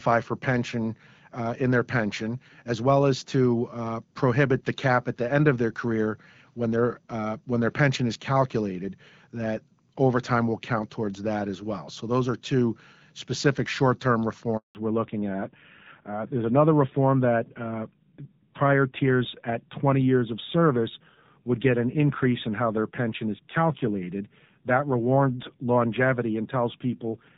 for pension uh, in their pension, as well as to uh, prohibit the cap at the end of their career when their uh, when their pension is calculated. That overtime will count towards that as well. So those are two specific short-term reforms we're looking at. Uh, there's another reform that prior tiers at 20 years of service would get an increase in how their pension is calculated that rewards longevity and tells people